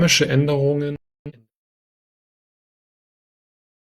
Änderungen in der Gesellschaft sind von Änderungen im Sport